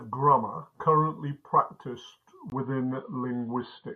grammar currently practiced within linguistics.